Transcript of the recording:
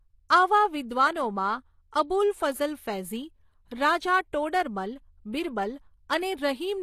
આવા વિદ્વાનોમાં અબુલફઝલ ફૈઝી, રાજા ટોડરમલ, બિરબલ, અને રહિમનો